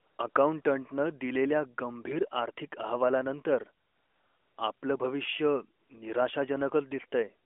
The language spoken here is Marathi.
अकाऊंटंटनं दिलेल्या गंभीर आर्थिक अहवालानंतर आपलं भविष्य निराशाजनकच दिसतंय.